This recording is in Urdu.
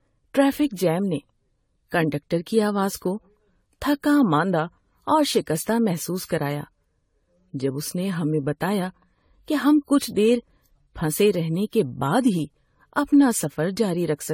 ٹریفک جام نے کنڈکٹر کی آواز کو تھکا ماندہ اور شکستہ محسوس کرایا جب اس نے ہمیں بتایا کہ ہم کچھ دیر پھنسے رہنے کے بعد ہی اپنا سفر جاری رکھ